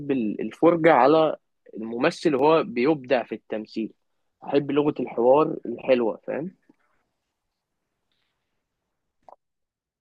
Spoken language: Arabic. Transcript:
ال- الفرجه على الممثل وهو بيبدع في التمثيل احب لغه الحوار الحلوه فاهم